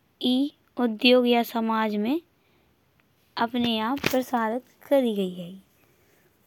ई उद्योग या समाज में अपने आप प्रचारित करी गई हैंगी।